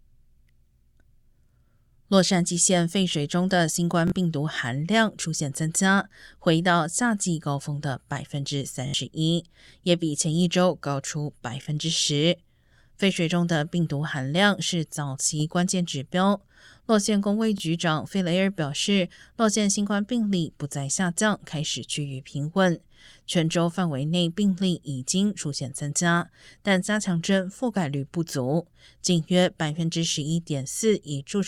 洛杉矶县废水中的新冠病毒含量出现增加，回到夏季高峰的百分之三十一，也比前一周高出百分之十。废水中的病毒含量是早期关键指标。洛县公卫局长费雷尔表示，洛县新冠病例不再下降，开始趋于平稳。全州范围内病例已经出现增加，但加强针覆盖率不足，仅约百分之十一点四已注